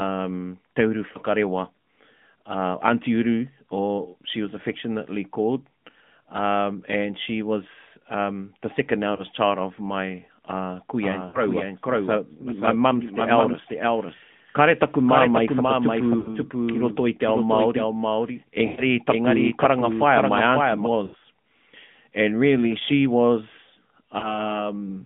um, te uru whakarewa. Te uru whakarewa uh, Auntie Uru, or she was affectionately called. Um, and she was um, the second eldest child of my uh, kuia and kraua. So my mum's the eldest. Kare taku māma i whakatupu ki roto i te ao Māori. Engari taku karanga whaia, my auntie was. And really, she was um,